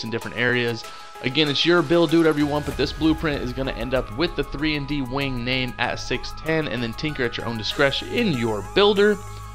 in different areas. Again, it's your build, do whatever you want, but this blueprint is going to end up with the 3 and D wing name at 610 and then tinker at your own discretion in your builder.